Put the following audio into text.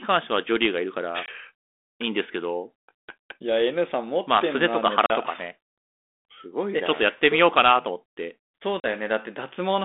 関しては女流がいるから、いいんですけど。いや、N さん持ってんまあ、素手とか腹とかね。すごいね。ちょっとやってみようかなと思って。そうだよね。だって脱毛の